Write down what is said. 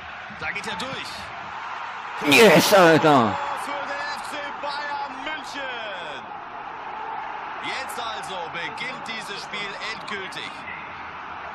Da geht er durch. Yes, Alter. Für den FC Bayern München. Jetzt also beginnt dieses Spiel endgültig.